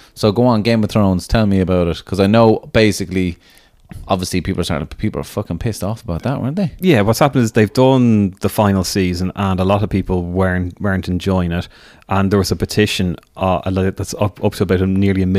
So go on, Game of Thrones. Tell me about it because I know basically, obviously people are starting. People are fucking pissed off about that, weren't they? Yeah, what's happened is they've done the final season, and a lot of people weren't weren't enjoying it. And there was a petition uh, that's up up to about a, nearly a